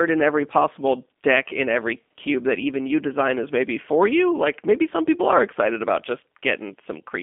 in every possible deck in every cube that even you design is maybe for you like maybe some people are excited about just getting some